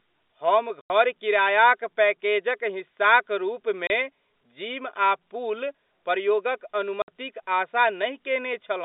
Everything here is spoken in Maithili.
हम घर किराया पैकेजक हिस्साक रूपमे जिम आ पूल प्रयोगक अनुमतिक आशा नहि केने छलहुँ।